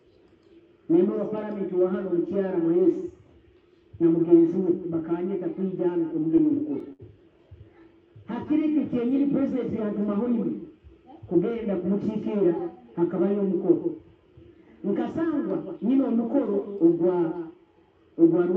memba wa paramenti wa hano omukyala mwezi na mugenzi we bakanyeta kwija hano omugeni omukulu hakiriki kyenyini pulezidenti yatumaho ibi kugenda kumukiikirira hakabayo omukolo nkasangwa nyina omukolo ogwa ogwanwewe